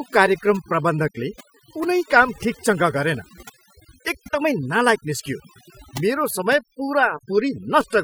कार्यक्रम प्रबन्धकले कुनै काम ठिकसँग गरेन। एकदमै नालायक निस्कियो। मेरो समय पुरापुरी नष्ट